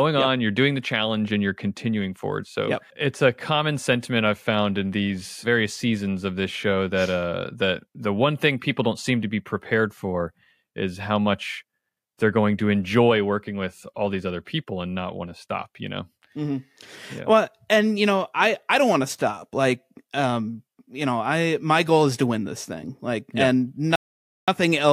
going yep. on, you're doing the challenge and you're continuing forward. So yep. it's a common sentiment I've found in these various seasons of this show that uh that the one thing people don't seem to be prepared for is how much they're going to enjoy working with all these other people and not want to stop, you know. Mm-hmm. Yeah. Well, and you know, I I don't want to stop. Like um you know, I my goal is to win this thing. Like yeah. and nothing nothing else